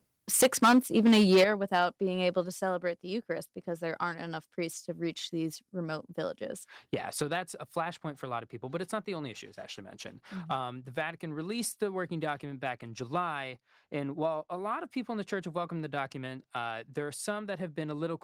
six months, even a year without being able to celebrate the Eucharist because there aren't enough priests to reach these remote villages. Yeah, so that's a flashpoint for a lot of people, but it's not the only issue, as Ashley mentioned. Mm-hmm. Um, the Vatican released the working document back in July, and while a lot of people in the church have welcomed the document, uh, there are some that have been a little